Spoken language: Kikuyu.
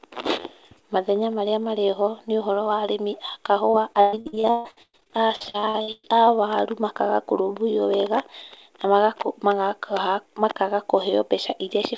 Mathenya marĩa marĩho nĩ ũhoro wa arĩmi a kahũa, a iria, a caĩ, a waru, makaga kũrũmbũiywo wega na makaga kũheo mbeca iria